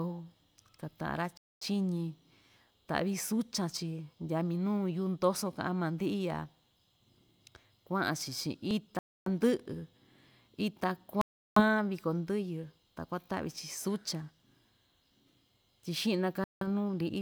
kata'an ra‑chiñi ta'vi suchan‑chi ndyaa minu yuu ndoso ka'an maa‑ndi iya kua'an‑chi chi'in ita ndɨ'ɨ ita kuan viko ndɨyɨ ta kuata'vi‑chi sucha tyi xinaka nu li'i